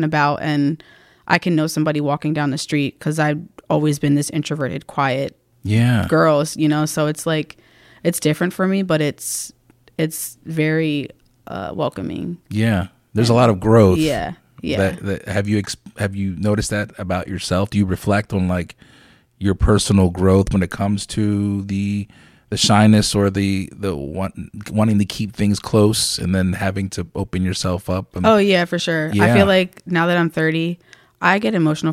about and I can know somebody walking down the street because I've always been this introverted, quiet yeah girls, you know. So it's like it's different for me, but it's it's very uh, welcoming. Yeah, there's and, a lot of growth. Yeah, yeah. That, that, have you have you noticed that about yourself? Do you reflect on like your personal growth when it comes to the the shyness or the the want, wanting to keep things close and then having to open yourself up. And, oh yeah, for sure. Yeah. I feel like now that I'm 30, I get emotional